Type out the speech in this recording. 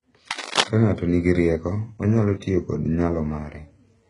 Ka ng’ato nigi rieko, onyalo tiyo kod nyalo mare